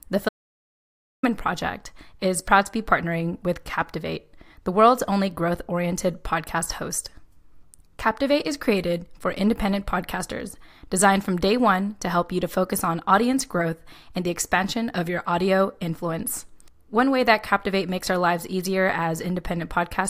the Woman Project is proud to be partnering with Captivate, the world's only growth oriented podcast host. Captivate is created for independent podcasters, designed from day one to help you to focus on audience growth and the expansion of your audio influence. One way that Captivate makes our lives easier as independent podcasters